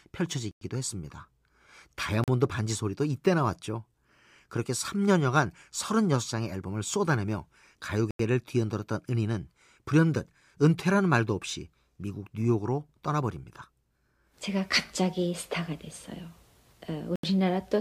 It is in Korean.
펼쳐지기도 했습니다. 다이아몬드 반지 소리도 이때 나왔죠. 그렇게 3년여간 36장의 앨범을 쏟아내며 가요계를 뒤흔들었던 은희는 불현듯 은퇴라는 말도 없이 미국 뉴욕으로 떠나버립니다. 제가 갑자기 스타가 됐어요. 우리나라 또